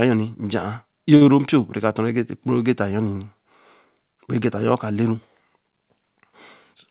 ya āh ii o rūnkpio be re ka tor poiru ge tta, weh getta ka le ru.